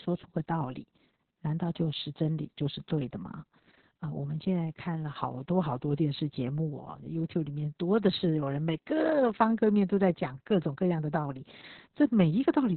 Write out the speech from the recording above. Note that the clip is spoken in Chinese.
说出个道理，难道就是真理，就是对的吗？啊，我们现在看了好多好多电视节目哦，YouTube 里面多的是有人，每各方各面都在讲各种各样的道理，这每一个道理